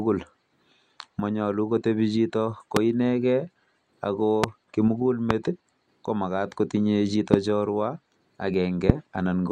manyalu kotebi chito koinegen ago kimugulmet komagat kotindoi chito chilorwet agenge anan ko